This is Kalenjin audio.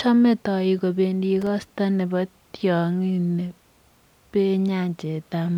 Chomei toik kobendii koosta ne bo tiongii ne be nyanjetab